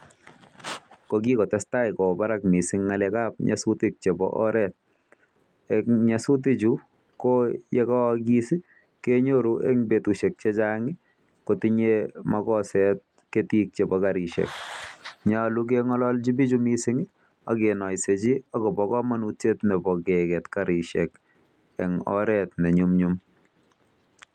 ko kikotestai kowo barak mising ng'alekab nyasutik chebo oret. Eng nyasutiju ko yekaakis kenyoru eng betusiek chechang kotinye makosset ketik chebo karishek. Nyolu keng'olji bichu mising akenoiseji akobo komonutiet nebo keket karishek eng oret nenyumnyum